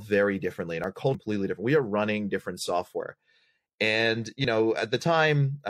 very differently, and our cultures completely different. We are running different software, and you know at the time,